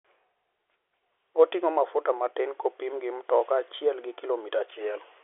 Oting'o mafuta matin kopim gi mtoka achiel gi kilomita achiel.